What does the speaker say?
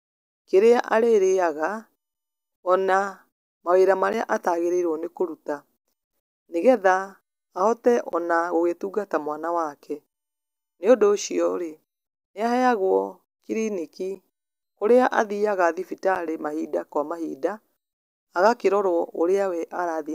kĩrĩa arĩrĩaga, ona mawĩra marĩa atagĩrĩirwo nĩ kũruta nĩgetha ahote ona gũgĩtungata mwana wake, nĩ ũndũ ũcio rĩ nĩ aheagwo kliniki, kũrĩa athiaga thibitarĩ mahinda kwa mahinda kũrĩa athiaga agakĩrorwo ũrĩa we arathiĩ